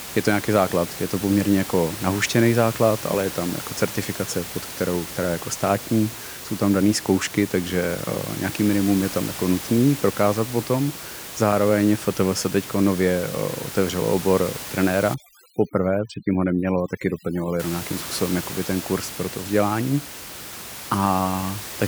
je to nějaký základ. Je to poměrně jako nahuštěný základ, ale je tam jako certifikace, pod kterou, která je jako státní. Jsou tam dané zkoušky, takže eh, nějaký minimum je tam jako nutný prokázat potom. Zároveň FTV se teď nově eh, otevřelo obor trenéra poprvé, předtím ho nemělo a taky doplňovali jenom nějakým způsobem ten kurz pro to vzdělání. A takže